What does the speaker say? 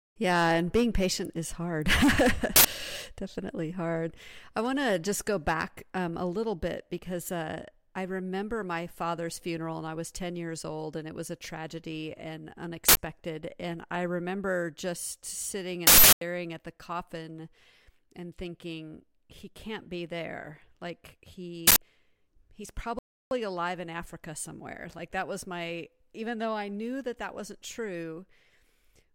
Yeah, and being patient is hard. Definitely hard. I want to just go back um, a little bit because uh, I remember my father's funeral, and I was 10 years old, and it was a tragedy and unexpected. And I remember just sitting and staring at the coffin and thinking, he can't be there. Like, he he's probably alive in Africa somewhere. Like that was my even though I knew that that wasn't true,